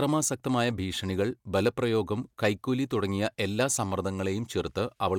അക്രമാസക്തമായ ഭീഷണികൾ, ബലപ്രയോഗം, കൈക്കൂലി തുടങ്ങിയ എല്ലാ സമ്മർദങ്ങളെയും ചെറുത്ത് അവൾ